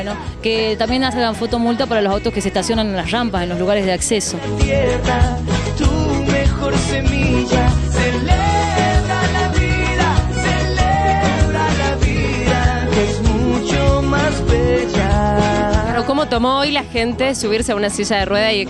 bueno, que también hagan fotomulta para los autos que se estacionan en las rampas, en los lugares de acceso por semilla. Celebra la vida, celebra la vida, que es mucho más bella. Pero ¿cómo tomó hoy la gente subirse a una silla de rueda y